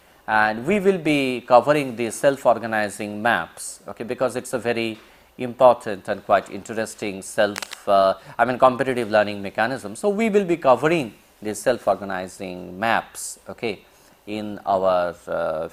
And we will be covering the self-organizing maps okay, because it is a very important and quite interesting self, uh, I mean competitive learning mechanism. So, we will be covering the self-organizing maps okay, in our uh,